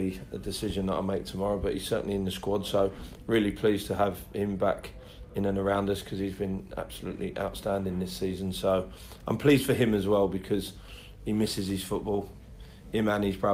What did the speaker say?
be a decision that I make tomorrow. But he's certainly in the squad, so really pleased to have him back in and around us because he's been absolutely outstanding this season. So I'm pleased for him as well because he misses his football. Him and his brother